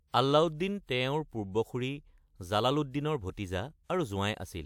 আলাউদ্দিন তেওঁৰ পূৰ্বসূৰী জালালুদ্দিনৰ ভতিজা আৰু জোঁৱাই আছিল।